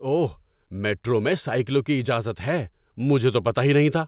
اوہ! Metro میں سائیکلوں کی اجازت ہے۔ مجھے تو پتہ ہی نہیں تھا۔